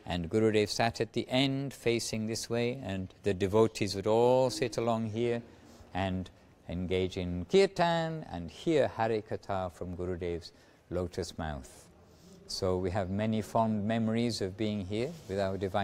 and Gurudev sat at the end facing this way, and the devotees would all sit along here and engage in kirtan and hear Harikatha from Gurudev's lotus mouth. So we have many fond memories of being here with our Divine